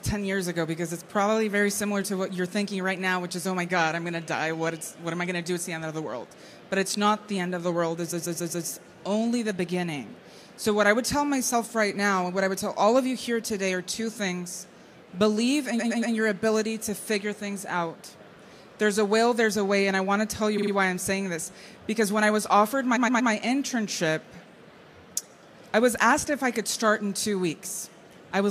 10 years ago because it's probably very similar to what you're thinking right now, which is, oh my God, I'm going to die. What, it's, what am I going to do? It's the end of the world. But it's not the end of the world, it's only the beginning. So, what I would tell myself right now, and what I would tell all of you here today are two things believe in your ability to figure things out. There's a will, there's a way, and I want to tell you why I'm saying this. Because when I was offered my internship, I was asked if I could start in two weeks. I was